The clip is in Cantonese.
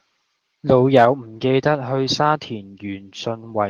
老友唔記得去沙田源順圍